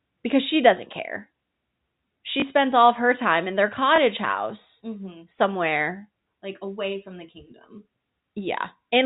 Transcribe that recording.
because she doesn't care. She spends all of her time in their cottage house mm-hmm. somewhere, like away from the kingdom. Yeah. And